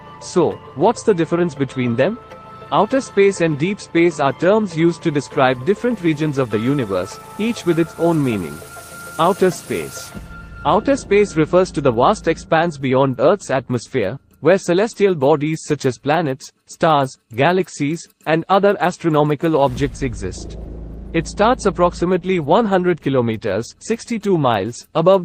So, what's the difference between them? Outer space and deep space are terms used to describe different regions of the universe, each with its own meaning. Outer space. Outer space refers to the vast expanse beyond Earth's atmosphere, where celestial bodies such as planets, stars, galaxies, and other astronomical objects exist. It starts approximately 100 kilometers 62 miles above